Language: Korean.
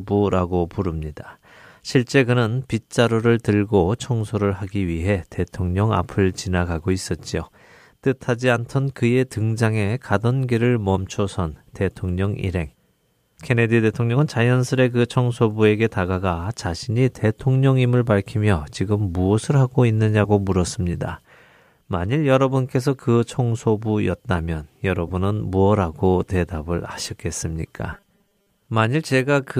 청소부라고 부릅니다. 실제 그는 빗자루를 들고 청소를 하기 위해 대통령 앞을 지나가고 있었지요. 뜻하지 않던 그의 등장에 가던 길을 멈춰선 대통령 일행. 케네디 대통령은 자연스레 그 청소부에게 다가가 자신이 대통령임을 밝히며 지금 무엇을 하고 있느냐고 물었습니다. 만일 여러분께서 그 청소부였다면 여러분은 뭐라고 대답을 하셨겠습니까? 만일 제가 그